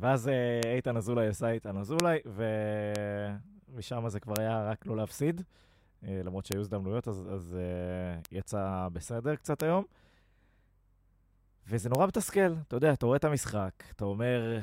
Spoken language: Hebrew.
ואז אה, איתן אזולאי עשה איתן אזולאי, ומשם זה כבר היה רק לא להפסיד, אה, למרות שהיו הזדמנויות, אז, אז אה, יצא בסדר קצת היום. וזה נורא מתסכל, אתה יודע, אתה רואה את המשחק, אתה אומר,